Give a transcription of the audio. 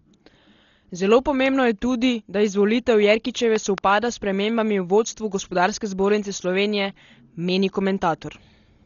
Zelo pomembno je tudi, da izvolitev Jerkičeve sovpada s spremembami v vodstvu Gospodarske zbornice Slovenije, meni komentator.